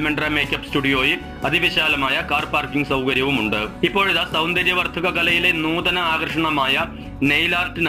Almandra makeup സ്റ്റുഡിയോയിൽ അതിവിശാലമായ car parking സൗകര്യവുമുണ്ട് ഇപ്പോഴിതാ സൗന്ദര്യവർദ്ധക കലയിലെ നൂതന ആകർഷണമായ നെയിൽ ആർട്ടിനായി